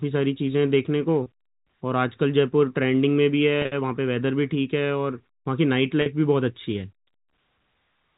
सारी चीज़ें हैं देखने को और आजकल जयपुर ट्रेंडिंग में भी है वहाँ पे वेदर भी ठीक है और वहाँ की नाइट लाइफ भी बहुत अच्छी है